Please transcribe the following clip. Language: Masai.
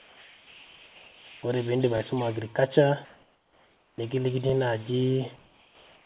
Ore pee idim aisuma agriculture nikilikini naaji